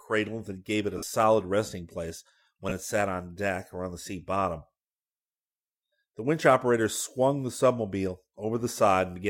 cradle that gave it a solid resting place when it sat on deck or on the sea bottom. The winch operator swung the submobile over the side and began